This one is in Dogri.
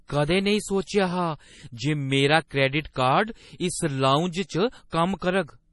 कदें नेईं सोचेआ हा जे मेरा क्रैडिट कार्ड इस लाउंज च कम्म करग!